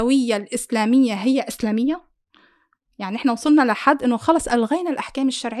الإسلامية هي إسلامية يعني إحنا وصلنا لحد إنه خلص ألغينا الأحكام الشرعية